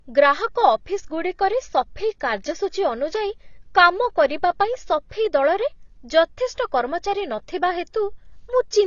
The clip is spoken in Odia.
ଗ୍ରାହକ ଅଫିସଗୁଡ଼ିକରେ ସଫେଇ କାର୍ଯ୍ୟସୂଚୀ ଅନୁଯାୟୀ କାମ କରିବା ପାଇଁ ସଫେଇ ଦଳରେ ଯଥେଷ୍ଟ କର୍ମଚାରୀ ନଥିବା ହେତୁ ମୁଁ